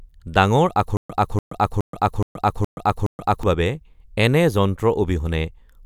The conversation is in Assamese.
ডাঙৰ আখৰও বাবে এনে যন্ত্ৰ অবিহনে